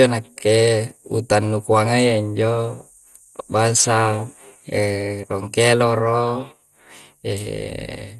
na'ke utannu kuwanae injo ba basa kello'ro